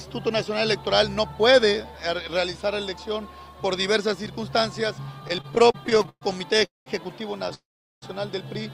Instituto Nacional Electoral no puede realizar la elección, por diversas circunstancias, el propio Comité Ejecutivo Nacional del PRI